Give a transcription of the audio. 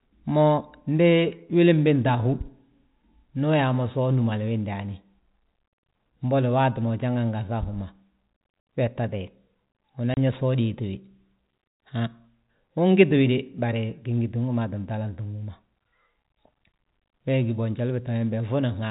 mo ndi wili mbinte a hú. Ndu uyaa mo so unúmali wi ndaani, mbolo waati ma ujangan gaŧa a hú ma, wee tta teeg. Unan yaa so udiiti wi, han ungiti wi de bari gingiti wi maa tti talanŧi ngi hú ma. Wee gí bo njali ndi bitoona yaa fwunin